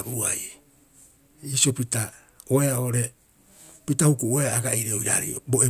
ariabuai. Iisio pita oeaa oo'ore pita huku'oea aga'ire oiraarei bo